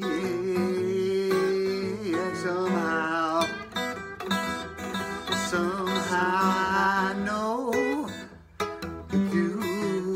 somehow.